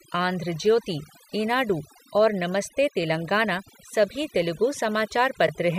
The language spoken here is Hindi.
आंध्र ज्योति, ईनाडु और नमस्ते तेलंगाना सभी तेलुगु समाचार पत्र